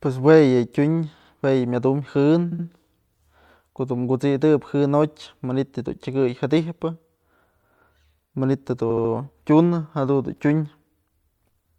Pues yë tyun, jue yë myëdum jën, kodun kut'sidëp jën jotyë manytë dun tyëkëy jadijpë, manytë dun tyunë, jadun dun tyun.